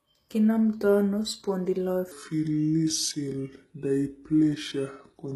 Kinomtoono spondyloepiphyseal dysplasia